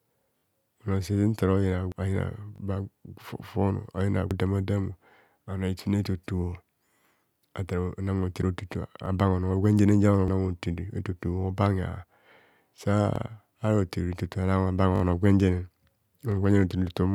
onornor sese ntoro yina ayina fofofon ayina damadam ana itune etoto ana hotere etoto abangha ono gwenjene nzia ono ogbor nan hotere etoto obangha sara hotere etoto ana abangha ono gwen jene onor gwenjen otere etoto omo